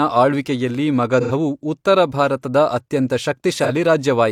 ಆಳ್ವಿಕೆಯಲ್ಲಿ ಮಗಧವು ಉತ್ತರ ಭಾರತದ ಅತ್ಯಂತ ಶಕ್ತಿಶಾಲಿ ರಾಜ್ಯವಾಯಿತು.